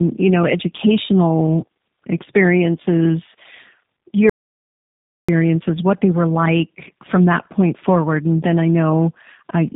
you know, educational experiences, your experiences, what they were like from that point forward. And then I know uh,